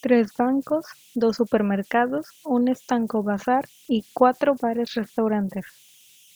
Tres bancos, dos supermercados un estanco-bazar y cuatro bares-restaurantes.